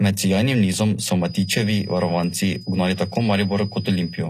Med sijajnim nizom so Matićevi varovanci ugnali tako Maribor kot Olimpijo.